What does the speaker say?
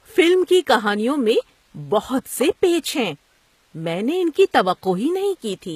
Film کی کہانیوں میں بہت سے پیچ ہیں! میں نے ان کی توقع ہی نہیں کی تھی۔